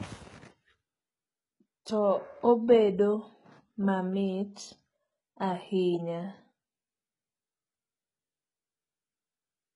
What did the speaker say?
to obedo mamit ahinya.